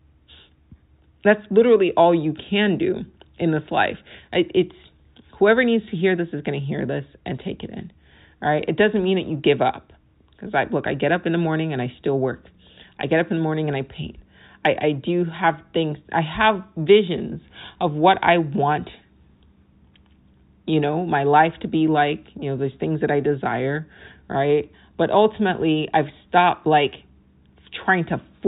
that's literally all you can do in this life it's whoever needs to hear this is going to hear this and take it in all right it doesn't mean that you give up because I look, I get up in the morning and I still work. I get up in the morning and I paint. I, I do have things, I have visions of what I want, you know, my life to be like. You know, there's things that I desire, right? But ultimately, I've stopped like trying to force